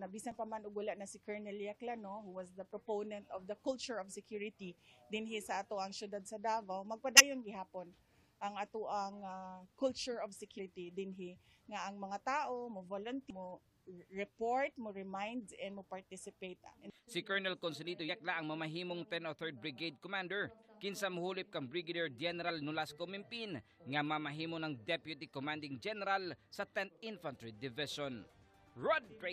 bisan pa man ugula na si Colonel Yaclano who was the proponent of the culture of security dinhi sa ato ang syudad sa Davao magpadayon gihapon ang ato ang uh, culture of security dinhi nga ang mga tao mo volunteer mo report, mo remind, and mo participate. Si Colonel Consolito Yakla ang mamahimong 103rd Brigade Commander. Kinsa muhulip kang Brigadier General Nolasco Mimpin nga mamahimo ng Deputy Commanding General sa 10th Infantry Division. Rod Gray